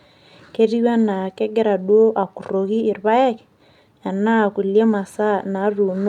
ketiu anaa kegira duo akuroki ilpaek. naa kulie masaa natuuno